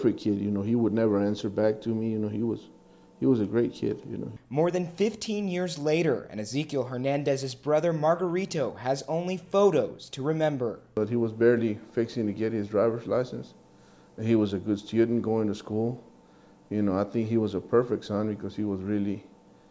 kid, you know. He would never answer back to me, you know. He was he was a great kid, you know. More than 15 years later, and Esequiel Hernandez's brother Margarito has only photos to remember. But he was barely fixing to get his driver's license. He was a good student going to school. You know, I think he was a perfect son because he was really